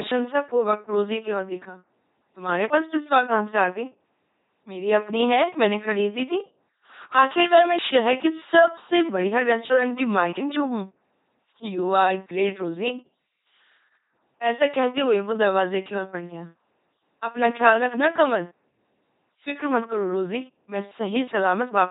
प्रशंसापूर्वक रोज़ी की ओर देखा तुम्हारे पास पिस्तौल कहाँ से आ गई मेरी अपनी है मैंने खरीदी थी आखिरकार मैं शहर के सबसे बढ़िया रेस्टोरेंट की मालकिन जो हूँ यू आर ग्रेट रोज़ी ऐसा कहते हुए वो दरवाजे की ओर पड़ गया अपना ख्याल रखना कमल फिक्र मत करो रोज़ी मैं सही सलामत